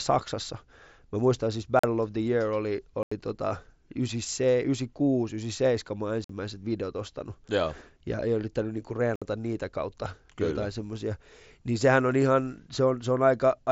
Saksassa. Mä muistan siis Battle of the Year oli, oli tota 96, 96, 97 mä oon ensimmäiset videot ostanut. Joo. Ja ei yrittänyt niinku reenata niitä kautta Kyllä. jotain semmoisia. Niin sehän on ihan, se on, se on aika,